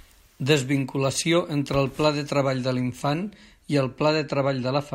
Desvinculació entre el pla de treball de l'infant i el pla de treball de la